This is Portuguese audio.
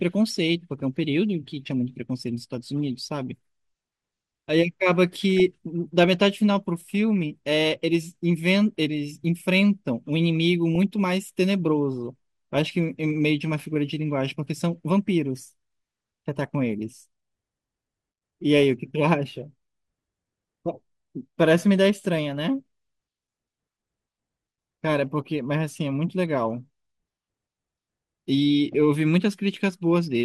preconceito, porque é um período em que chamam de preconceito nos Estados Unidos, sabe? Aí acaba que, da metade final pro filme, é, eles, inven eles enfrentam um inimigo muito mais tenebroso. Acho que em meio de uma figura de linguagem, porque são vampiros que atacam eles. E aí, o que tu acha? Parece uma ideia estranha, né? Cara, porque, mas assim, é muito legal. E eu ouvi muitas críticas boas